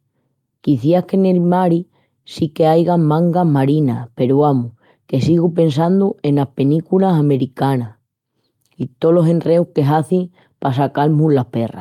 Quiciás que nel mari sí que aigan mangas marinas peru amus, que sigu pensandu enas penículas almericanas i tolos enreus que hazin pa sacal-mus las perras.